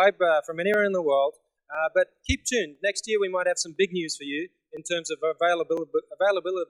from anywhere in the world, but keep tuned. Next year we might have some big news for you in terms of availability, availability,